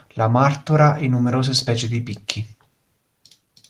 la martora e numerose specie di picchi.